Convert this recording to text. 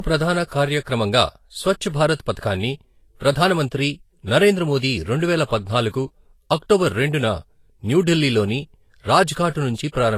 ప్రధాన కార్యక్రమంగా స్వచ్ఛ్ భారత్ పథకాన్ని ప్రధానమంత్రి నరేంద్ర మోదీ రెండువేల పద్నాలుగు అక్టోబర్ రెండున న్యూఢిల్లీలోని రాజఘాట్ నుంచి